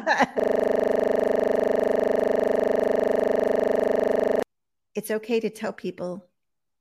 it's okay to tell people